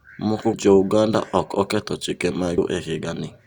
Moko jouganda ok oketho chike mag e higani.